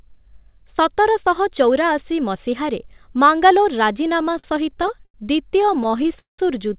ସତରଶହ ଚଉରାଅଶୀ ମସିହାରେ ମାଙ୍ଗାଲୋର ରାଜିନାମା ସହିତ ଦ୍ୱିତୀୟ ମହୀଶୂର